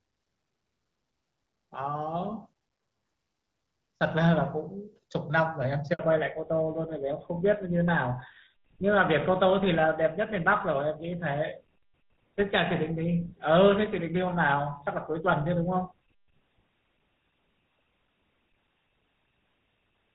Đó. Thật ra là cũng chục năm rồi em chưa quay lại Cô Tô luôn rồi em không biết nó như thế nào. Nhưng mà biển Cô Tô thì là đẹp nhất miền Bắc rồi em nghĩ thế. Thế chả chị định đi. Ừ thế chị định đi hôm nào? Chắc là cuối tuần chứ đúng không?